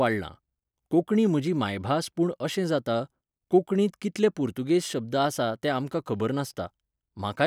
वाडलां. कोंकणी म्हजी मायभास पूण अशें जाता, कोंकणींत कितले पुर्तुगेज शब्द आसा ते आमकां खबर नासता. म्हाकाय